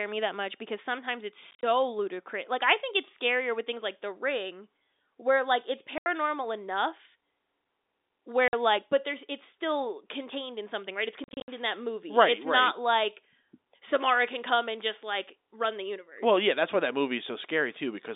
me that much because sometimes it's so ludicrous. Like I think it's scarier with things like The Ring, where like it's paranormal enough where like but there's it's still contained in something right it's contained in that movie right, it's right. not like samara can come and just like run the universe. Well, yeah, that's why that movie is so scary too, because